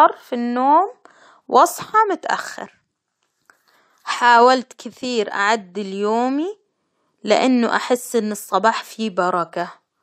في النوم واصحى متأخر، حاولت كثير أعدل يومي لإنه أحس إن الصباح فيه بركة،